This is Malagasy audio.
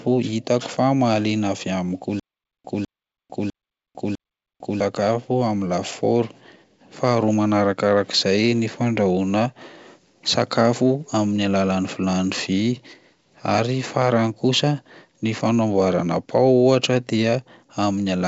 hitako fa mahaliana avy amin'ny kolontsaina sakafo amin'ny lafaoro, faharoa manarakarak'izay ny fandrahoana sakafo amin'ny alalan'ny vilany vy ary farany kosa ny fanamboarana pao ohatra dia amin'ny